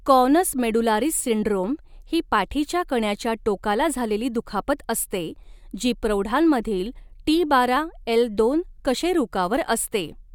Conus medullaris syndrome ही पाठीच्या कण्याच्या टोकाला झालेली दुखापत असते जी प्रौढांमधील टी बारा एल दोन कशेरुकावर असते.